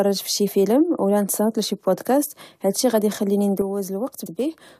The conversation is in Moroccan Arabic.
في شي فيلم، ولا نتصنت لشي بودكاست، هادشي غادي يخليني ندوز الوقت بيه،